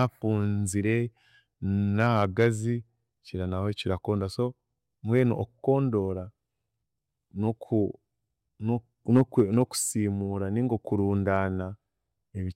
n'ahafunzire n'ahagazi naho kirakondoora so mbwenu okukondoora n'oku n'oku- n'oku- n'okusiimuura ninga okurundaana